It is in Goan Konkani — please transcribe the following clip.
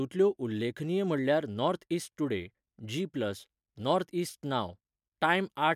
तातूंतल्यो उल्लेखनीय म्हटल्यार north east today, G plus, northeast now, time